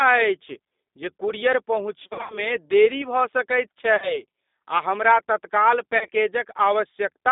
अछि जे कूरियर पहुँचबामे देरी भऽ सकैत छैक आ हमरा तत्काल पैकेजक आवश्यकता